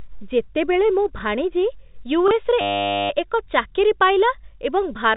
ଯେତେବେଳେ ମୋ ଭାଣିଜୀ ୟୁ.ଏସ୍.ରେ ଏକ ଚାକିରି ପାଇଲା ଏବଂ